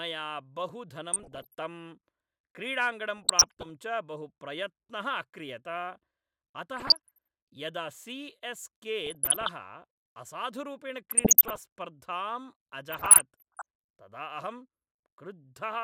मया बहु धनं दत्तं, क्रीडाङ्गणं प्राप्तुं च बहुप्रयत्नः अक्रियत, अतः यदा सी.एस्.के. दलः असाधुरूपेण क्रीडित्वा स्पर्धाम् अजहात् तदा अहं क्रुद्धः